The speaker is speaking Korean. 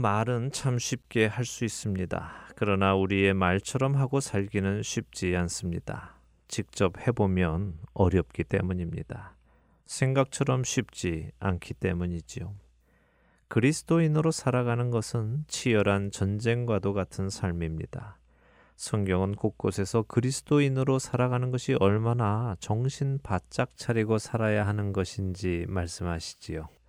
말은 참 쉽게 할 수 있습니다. 그러나 우리의 말처럼 하고 살기는 쉽지 않습니다. 직접 해보면 어렵기 때문입니다. 생각처럼 쉽지 않기 때문이지요. 그리스도인으로 살아가는 것은 치열한 전쟁과도 같은 삶입니다. 성경은 곳곳에서 그리스도인으로 살아가는 것이 얼마나 정신 바짝 차리고 살아야 하는 것인지 말씀하시지요.